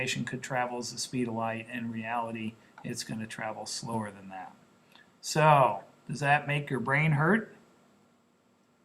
could travel is the speed of light in reality it's going to travel slower than that. So does that make your brain hurt?